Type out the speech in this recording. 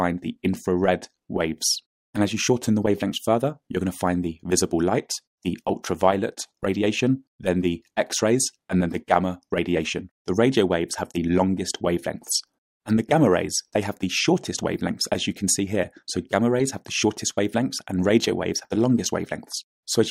find the infrared waves. And as you shorten the wavelengths further, you're going to find the visible light, the ultraviolet radiation, then the X rays, and then the gamma radiation. The radio waves have the longest wavelengths. And the gamma rays, they have the shortest wavelengths, as you can see here. So gamma rays have the shortest wavelengths and radio waves have the longest wavelengths. So as